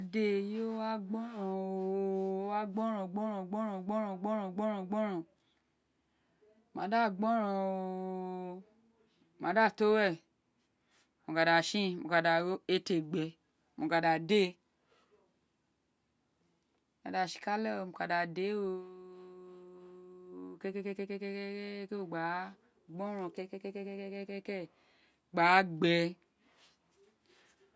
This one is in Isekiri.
di éè eyi owa gboron oooo owa gboron gboron gboron gboron oma da da gboron gboron ooo mo ma da to uwe ma kaida son éé ti eqbe gbe mo ka da dieè, mo qka da tsikate mu da de oooooo ke ke ke ke ke ke o ka gboron kekekekeke gba gbe